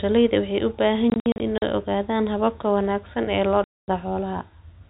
Beeralayda waxay u baahan yihiin inay ogaadaan hababka ugu wanaagsan ee loo xoolaha.